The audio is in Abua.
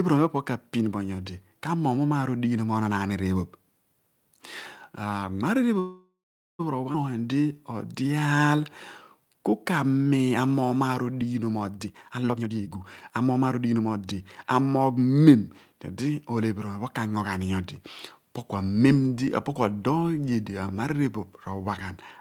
oony pho k'apin bo nynli ka/moogh mun maar odighinum onon anir ephoph. ammariir ephoph rowa oony di ka kar amoogh maar odighinon odi, alugh nyodi eegu amoogh mem di odi olephiri oony pho k'ango ghan nyodi, opo ku odo eye di anmariir ephoph ro wa ghan